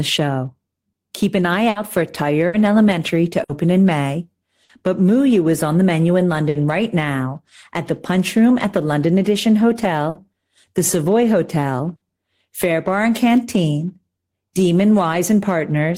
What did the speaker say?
show. Keep an eye out for Tayer and Elementary to open in May, but Muyu is on the menu in London right now at the Punch Room at the London Edition Hotel, the Savoy Hotel, Fare Bar and Canteen, Demon Wise and Partners,